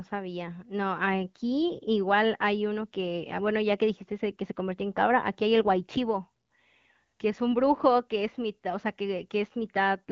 sabía. No, aquí igual hay uno que, ah, bueno, ya que dijiste ese que se convirtió en cabra, aquí hay el guaychivo, que es un brujo, que es mitad, o sea, que, que es mitad,